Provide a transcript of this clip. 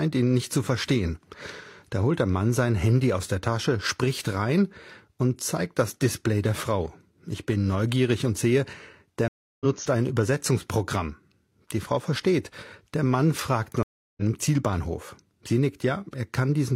ihn nicht zu verstehen. Da holt der Mann sein Handy aus der Tasche, spricht rein und zeigt das Display der Frau. Ich bin neugierig und sehe, der nutzt ein Übersetzungsprogramm. Die Frau versteht. Der Mann fragt nach seinem Zielbahnhof. Sie nickt ja, er kann diesen